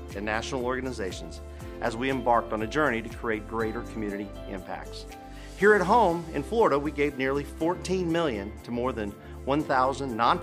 in national organizations as we embarked on a journey to create greater community impacts. Here at home in Florida, we gave nearly 14 million to more than 1,000